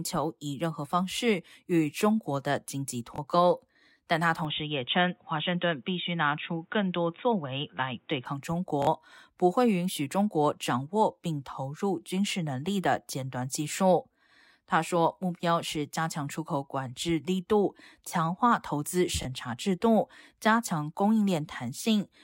求以任何方式与中国的经济脱钩，但他同时也称，华盛顿必须拿出更多作为来对抗中国，不会允许中国掌握并投入军事能力的尖端技术。他说，目标是加强出口管制力度，强化投资审查制度，加强供应链弹性，